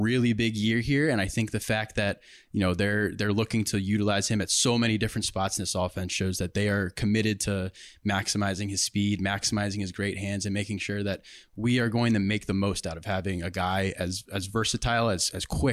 really big year here. And I think the fact that you know they're they're looking to utilize him at so many different spots in this offense shows that they are committed to maximizing his speed, maximizing his great hands, and making sure that we are going to make the most out of having a guy as as versatile as as quick